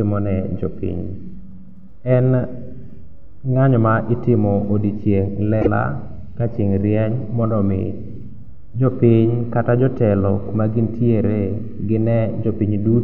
magitimone jopiny. En ng'anyo ma itimo odiechieng' lela ka chieng' rieny mondo omi jopiny kata jotelo kumagintiere gine jopiny